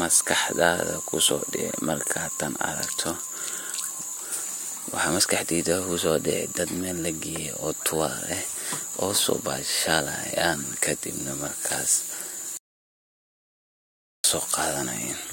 maskaxdadha ku soo dhacaya markaad tan aragto waxa maskaxdeyda kuso dhacay dad meel lagey oo tour eh o so bashalayan kadib markaso soqadhanayan.